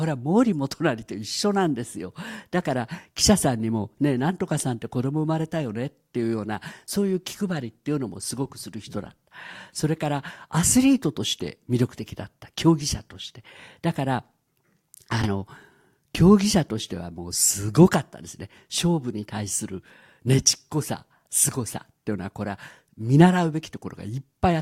れは毛利元就と一緒なんですよだから記者さんにも「ねなんとかさんって子供生まれたよね」っていうようなそういう気配りっていうのもすごくする人だったそれからアスリートとして魅力的だった競技者としてだからあの競技者としてはもうすごかったですね勝負に対するねちっこさすごさっていうのはこれは見習うべきところがいっぱいあ